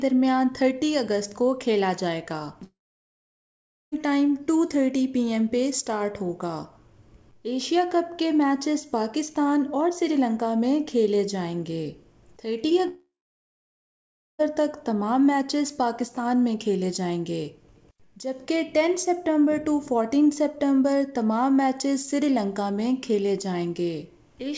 दरमियान 30 अगस्त को खेला जाएगा टाइम 2:30 पीएम पे स्टार्ट होगा एशिया कप के मैचेस पाकिस्तान और श्रीलंका में खेले जाएंगे 30 तक तमाम मैचेस पाकिस्तान में खेले जाएंगे जबकि 10 सितंबर टू 14 सितंबर तमाम मैचेस श्रीलंका में खेले जाएंगे